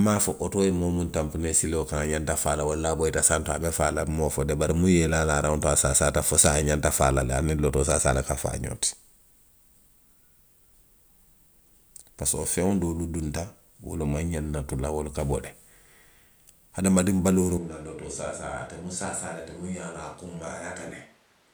maŋ a fo otoo ye moo muŋ tanponee siloo kaŋ, a xanta faa la walla a boyita santo a be faa la nmaŋ wo fo de, bari muŋ ye i laa laaraŋo to a saasaata fo saayiŋ i ňanta faa la le, aniŋ lootoo saasaa le ka faa ňoŋ ti. Parisiko feŋo doolu dunta, wolu maŋ ňaŋ na tu la, wolu ka bo le. hadamadiŋ baluuriŋo na lootoo saasaa, ate mu saasaa le ti muŋ ye a loŋ a kunmaayaata le